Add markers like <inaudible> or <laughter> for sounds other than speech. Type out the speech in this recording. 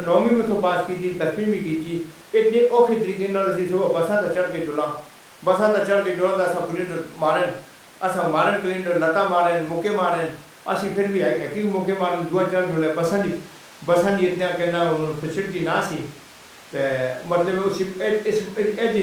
نووی اوتھوں پاس کیتی، دسویں وی کیتی۔ اتنے اوکھے طریقے نال اسساں بسساں تے چڑ کے جللاں۔ بسساں کے چڑ کے اسساں <unintelligible> مارین۔ اسساں مارے ان کلینڈر، اسساں کی مکے مارے اسسا فر وی اے ہی، مکے مارے ان دوا چڑ جلے۔ بسساں دی، بسساں دی فکیلٹی نہ سی۔ تے! مطلب اے، اے کے اے جئے